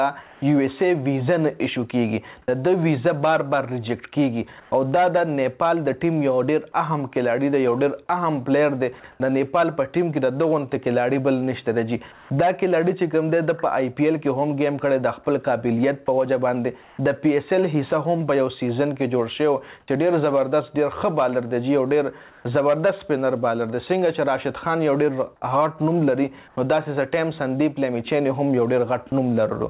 د یو اس ای ویزا نه ایشو کیږي د د ویزا بار بار ریجیکټ کیږي او دا د نیپال د ټیم یو ډیر اهم کلاړي دی یو ډیر اهم پلیر دی د نیپال په ټیم کې د دغون ته کلاړي بل نشته دی دا کلاړي چې کم دی د په آی پی ایل کې هم گیم کړي د خپل قابلیت په وجه باندې د پی اس سل حصہ هم په یو سیزن کې جوړ شو چې ډیر زبردست ډیر ښه بالر دی او ډیر زبردست سپینر بالر دی څنګه چې راشد خان یو ډیر هارت نوم لري نو داسې سټیم سندیپ لیمیچین هم یو ډیر غټ نوم لرلو